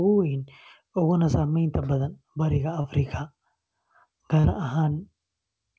waaweyn uguna saameynta badan Bariga Afrika, gaar ahaan